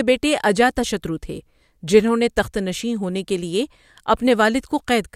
بیٹے اجاتاشترو تھے جنہوں نے تخت نشین ہونے کے لۓ اپنے والد کو قید